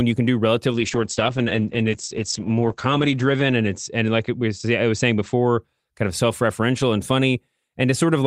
and you can do relatively short stuff and, and, and it's, it's more comedy driven and it's, and like it was, I was saying before, kind of self referential and funny. And to sort of